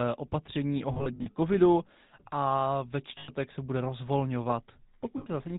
opatření ohledně covidu a ve čtvrtek se bude rozvolňovat pokud se zase nic